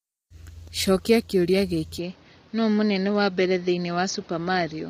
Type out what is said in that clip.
cokia kĩũria gĩkĩ, nũ mũnene wa mbere thĩinĩ wa Super Mario